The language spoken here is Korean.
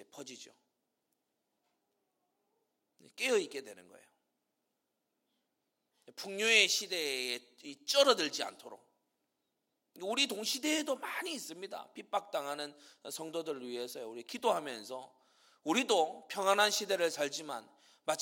퍼지죠. 깨어 있게 되는 거예요. 풍요의 시대에 쩔어들지 않도록 우리 동시대에도 많이 있습니다. 핍박당하는 성도들을 위해서 우리 기도하면서 우리도 평안한 시대를 살지만 마치